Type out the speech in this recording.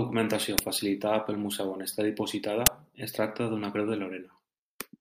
documentació facilitada pel museu on està dipositada es tracta d'una Creu de Lorena.